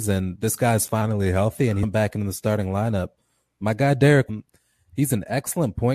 and this guy's finally healthy, and he's jump back into the starting lineup. My guy Derrick um he's an excellent point